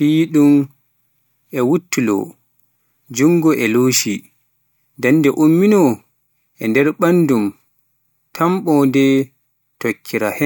fii ɗum e wuttulo, junngo e loshi, daande ummino e nder ɓalndu tamborde ndee, tokkiraa